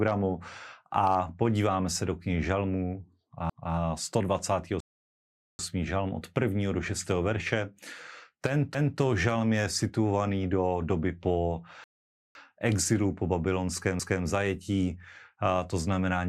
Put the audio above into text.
programu a podíváme se do knihy Žalmů, 128. žalm od 1. do 6. verše. Tento žalm je situovaný do doby po exilu po babylonském zajetí, a to znamená